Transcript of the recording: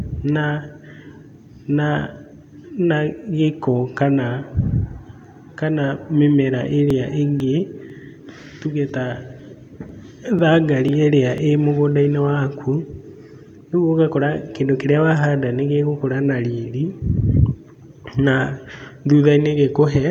na na gĩko kana mĩmera ĩrĩa ĩngĩ, tuge ta thangari ĩrĩa ĩrĩ mũgũnda-inĩ waku, rĩu ũgakora kĩndũ kĩrĩa wahanda nĩgĩgũkũra na riri na thutha-inĩ gĩkũhe